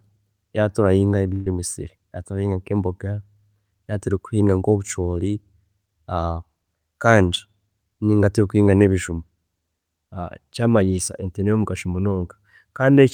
yaaba turahinga ebiri omumusiri, yaaba turahinga nk'emboga, yaaba turikuhinga kandi ninga turi kuhinga nk'ebijuma kiramanyiisa ngu ente neyomugasho munonga. Kandi